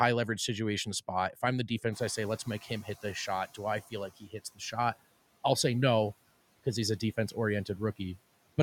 high leverage situation spot. If I'm the defense, I say, let's make him hit this shot. Do I feel like he hits the shot? I'll say no because he's a defense oriented rookie. But